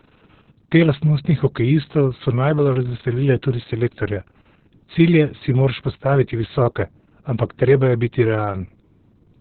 Te lastnosti hokejistov so najbolj razveselile tudi selektorja: "Cilje si moraš postaviti visoke, ampak treba je biti realen.